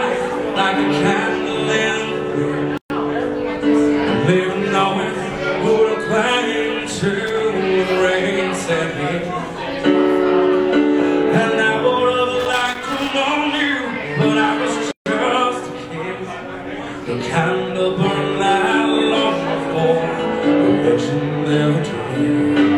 life like a candle in the Living candle burn that long before the direction never to you.